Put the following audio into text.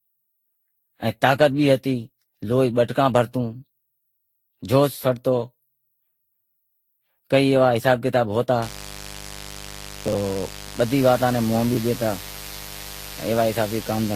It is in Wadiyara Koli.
ان طاقت بھی ہتی، کوئی جوش ہتو، کئی ایوا حساب کتاب ہوتا تو بدہی واتاں نیں مونہہ بھی ڈیتا کہ ایوا حساب سیں کام